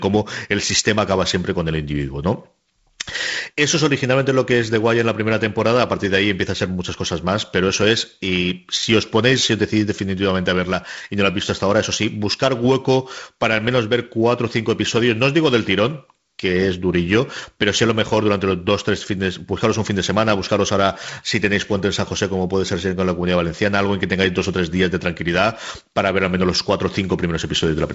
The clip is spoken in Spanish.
cómo el sistema acaba siempre con el individuo. ¿no? Eso es originalmente lo que es The Wire en la primera temporada, a partir de ahí empieza a ser muchas cosas más, pero eso es, y si os ponéis, si os decidís definitivamente a verla y no la habéis visto hasta ahora, eso sí, buscar hueco para al menos ver cuatro o cinco episodios, no os digo del tirón, que es durillo, pero si a lo mejor durante los dos, tres fines, buscaros un fin de semana, buscaros ahora si tenéis puente en San José, como puede ser en con la comunidad valenciana, algo en que tengáis dos o tres días de tranquilidad para ver al menos los cuatro o cinco primeros episodios de la